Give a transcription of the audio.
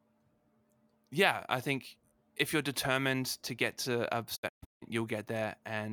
yeah, I think if you're determined to get to a certain point, you'll get there. And